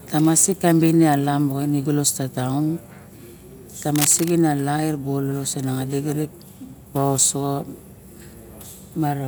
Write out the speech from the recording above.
tamsik ine lamo taon tamasik ra nangadik baosoxo mara